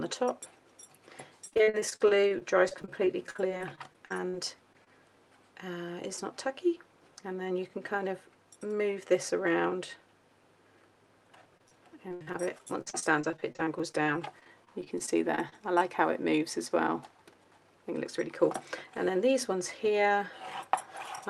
the top Again this glue dries completely clear and uh, it's not tacky and then you can kind of move this around and have it, once it stands up it dangles down. You can see there, I like how it moves as well. I think it looks really cool. And then these ones here,